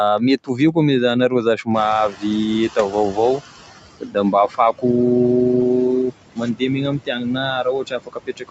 mety ovia koa me za agnareo zash mahavy enta vaovao da mba ahafahako mande megna amintiagna na raha ohatry afaky apetrako amignareo